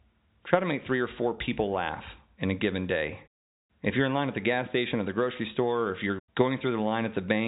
Try to make three or four people laugh in a given day. If you're in line at the gas station or the grocery store, or if you're going through the line at the bank